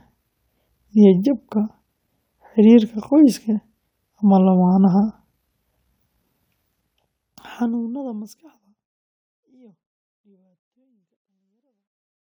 niyad-jabka, xiriirka qoyska ama lammaanaha, xanuunada maskaxda, iyo dhibaatooyinka dhallinyarada